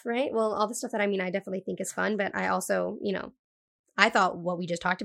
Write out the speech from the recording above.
right? Well, all the stuff that I mean, I definitely think is fun, but I also, you know, I thought what we just talked